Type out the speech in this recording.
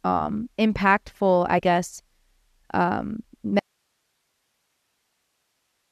um, impactful, I guess, um, memories